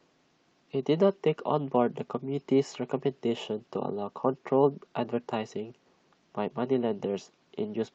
IT did not take on board the committee's recommendation to allow controlled advertising by moneylenders in